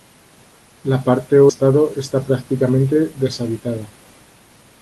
La parte estado está prácticamente deshabitada.